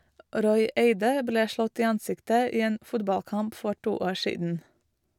Roy Eide ble slått i ansiktet i en fotballkamp for to år siden.